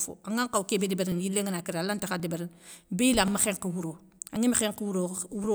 fofo, anga khaw kébé débérini yilé ngana kéré a lantakha débérini béyla mi khénkhé wouro, angami khénkhé wouro wouro,